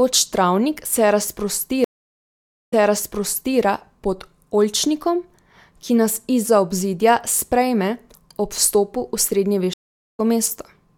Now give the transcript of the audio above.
travnik se razprostira pod oljčnikom, ki nas izza obzidja sprejme ob vstopu v srednjeveško mesto.